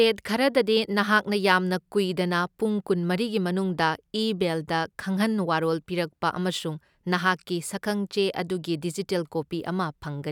ꯈꯔꯗꯗꯤ ꯅꯍꯥꯛꯅ ꯌꯥꯝꯅ ꯀꯨꯏꯗꯅ ꯄꯨꯡ ꯀꯨꯟꯃꯔꯤꯒꯤ ꯃꯅꯨꯡꯗ ꯏꯃꯦꯏꯜꯗ ꯈꯪꯍꯟ ꯋꯥꯔꯣꯜ ꯄꯤꯔꯛꯄ ꯑꯃꯁꯨꯡ ꯅꯍꯥꯛꯀꯤ ꯁꯛꯈꯪꯆꯦ ꯑꯗꯨꯒꯤ ꯗꯤꯖꯤꯇꯦꯜ ꯀꯣꯄꯤ ꯑꯃ ꯐꯪꯒꯅꯤ꯫